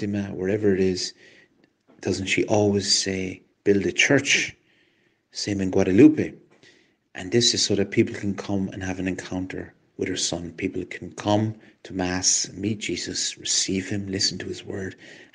wherever it is, doesn't she always say, Build a church? Same in Guadalupe. And this is so that people can come and have an encounter with her son. People can come to Mass, meet Jesus, receive him, listen to his word,